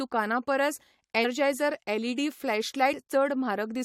दुकानां परस Energizer LED flashlight चड म्हारग